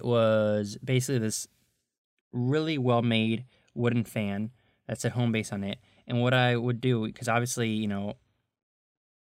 was basically this really well made wooden fan that said Home Base on it. And what I would do, because obviously, you know,